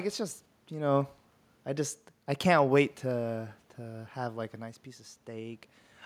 it's just you know, I just I can't wait to to have like a nice piece of steak.